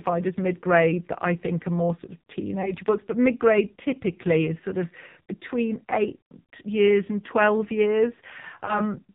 as mid-grade that I think are more sort of teenage books, but mid-grade typically is sort of between eight years and twelve years. Um,